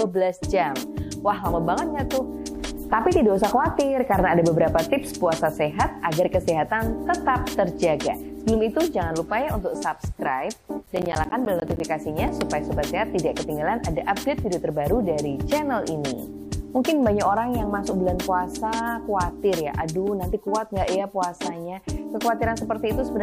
12 jam. Wah lama banget ya tuh? Tapi tidak usah khawatir karena ada beberapa tips puasa sehat agar kesehatan tetap terjaga. Sebelum itu jangan lupa ya untuk subscribe dan nyalakan bel notifikasinya supaya Sobat Sehat tidak ketinggalan ada update video terbaru dari channel ini. Mungkin banyak orang yang masuk bulan puasa khawatir ya, aduh nanti kuat nggak ya puasanya. Kekhawatiran seperti itu sebenarnya